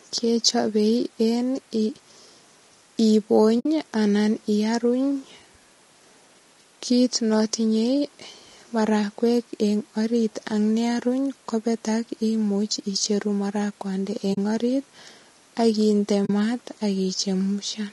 kechopei en ipony anan iaruny kit notinyei marakwek eng orit ak ndearuny kopek imuch icheru marakwande en orit ak inde mat ak ichemuchan.